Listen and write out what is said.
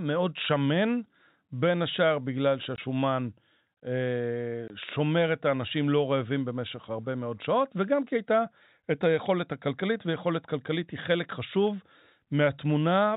מאוד שמן, בין השאר בגלל שהשומן אה, שומר את האנשים לא רעבים במשך הרבה מאוד שעות, וגם כי הייתה את היכולת הכלכלית, ויכולת כלכלית היא חלק חשוב מהתמונה